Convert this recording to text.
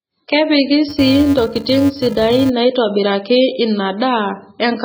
Kepiki sii ntokitin sidaain naaitobiraki ina daa